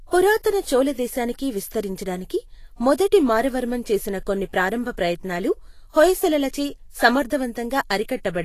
పురాతన చోళ దేశానికి విస్తరించడానికి మొదటి మారవర్మన్ చేసిన కొన్ని ప్రారంభ ప్రయత్నాలు హొయసలలచే సమర్థవంతంగా అరికట్టబడ్డాయి.